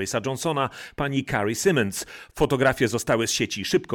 Borysa Johnsona, pani Carrie Simmons. Fotografie zostały z sieci szybko